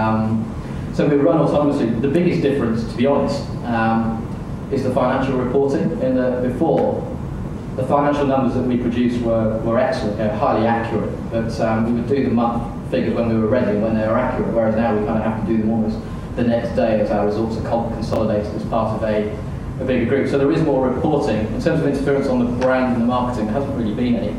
Um, so we run autonomously. The biggest difference, to be honest, um, is the financial reporting. In the before, the financial numbers that we produced were, were excellent, they were highly accurate, but um, we would do the month figures when we were ready and when they were accurate, whereas now we kind of have to do them almost the next day as our results are consolidated as part of a, a bigger group. So there is more reporting. In terms of interference on the brand and the marketing, there hasn't really been any.